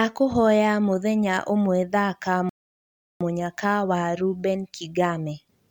ndakūhoya mūthenya ūmwe thaka mūnyaka wa Reuben kigame